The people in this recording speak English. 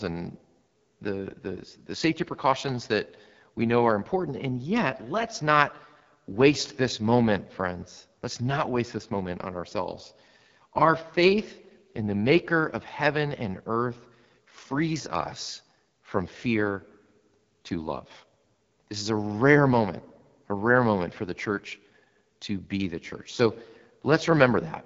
and the, the, the safety precautions that we know are important. And yet, let's not waste this moment, friends. Let's not waste this moment on ourselves. Our faith in the maker of heaven and earth frees us from fear to love. This is a rare moment, a rare moment for the church to be the church. So let's remember that.